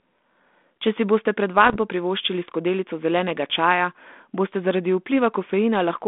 Če si boste pred vadbo privoščili skodelico zelenega čaja, boste zaradi vpliva kofeina lahko